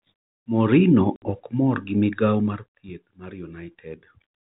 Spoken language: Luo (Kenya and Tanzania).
Mourinho ok mor gi migawo mar thieth mar United